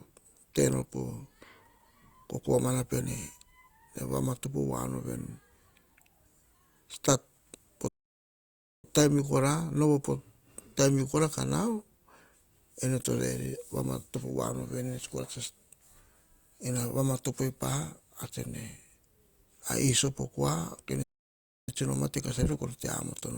tenor po kokomana pene nene vamatopo voa nu veni stat po taim vi ka nao. Novo po taim vi ka nao, ene to vamatopo voa nuveni ene kora tsa vamotopoi pa ar tsene a iso po kua, kene tsino mate kas arior kor te omoto